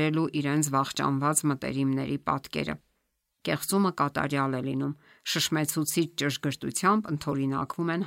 բերելու իրենց վախճանված մտերիմների պատկերը։ Կեղծումը կատարյալ է լինում։ Շշմեցուցիչ ճշգրտությամբ ընդօրինակվում են